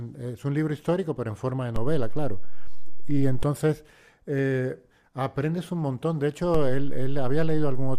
en- es un libro histórico, pero en forma de novela, claro. Y entonces eh, aprendes un montón. De hecho, él, él había leído algún